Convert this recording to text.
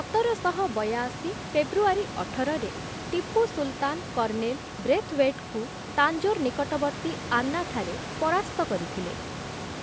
ସତରଶହ ବୟାଅଶୀ ଫେବୃଆରୀ ଅଠରରେ ଟିପୁ ସୁଲତାନ କର୍ଣ୍ଣେଲ ବ୍ରେଥୱେଟଙ୍କୁ ତାଞ୍ଜୋର ନିକଟବର୍ତ୍ତୀ ଆନ୍ନା ଠାରେ ପରାସ୍ତ କରିଥିଲେ ।